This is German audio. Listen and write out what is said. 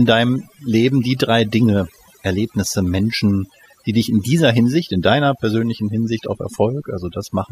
deinem Leben die drei Dinge, Erlebnisse, Menschen, die dich in dieser Hinsicht, in deiner persönlichen Hinsicht auf Erfolg, also das machen